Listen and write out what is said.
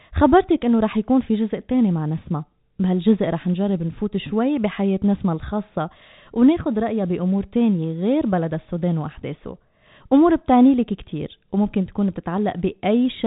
خبرتك أنه رح يكون في جزء تاني مع نسمة بهالجزء رح نجرب نفوت شوي بحياة نسمة الخاصة وناخد رأيها بأمور تانية غير بلد السودان وأحداثه أمور بتعني لك كتير وممكن تكون بتتعلق بأي